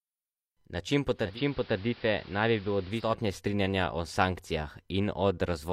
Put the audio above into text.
Način potrditve naj bi bil odvisen od stopnje strinjanja o sankcijah in od